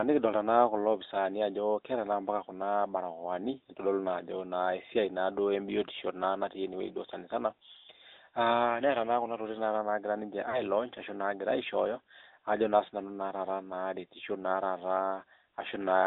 nikidolita n akulo apisani ajo keeta ambaka kuna barakoani kitadolu ajo esiai ebiotisho natii enewueji sanisana. Netii kuna tokitin nagira aishooyo naretisho ashu na